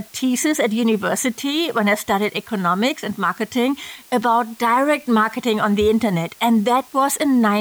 thesis at university when I studied economics and marketing about direct marketing on the internet. And that was in